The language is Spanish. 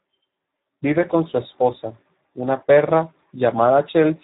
Vive con su esposa, una perra llamada Chelsea